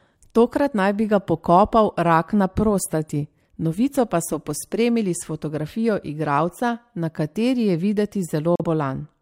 Tokrat naj bi ga pokopal rak na prostati, novico pa so pospremili s fotografijo igralca, na kateri je videti zelo bolan.